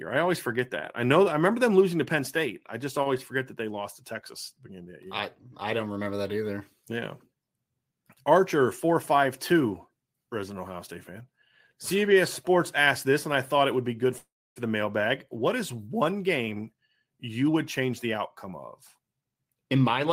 year. I always forget that. I know. I remember them losing to Penn State. I just always forget that they lost to Texas beginning that year. I I don't remember that either. Yeah. Archer four five two, resident Ohio State fan. CBS Sports asked this, and I thought it would be good mailbag. What is one game you would change the outcome of? in my